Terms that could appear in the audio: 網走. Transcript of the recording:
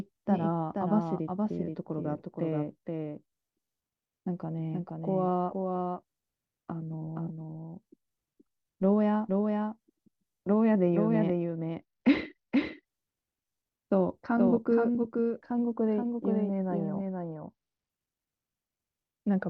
に行ったら、網走っていうところがあって、なんかね、ここは、あの牢屋、牢屋で有名。そう、監獄、監獄で有名なんよ。なんか